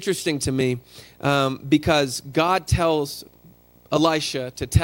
interesting to me um, because God tells Elisha to